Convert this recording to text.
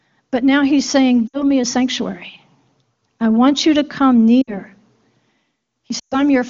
but now he's saying, Build me a sanctuary. I want you to come near. He says, I'm your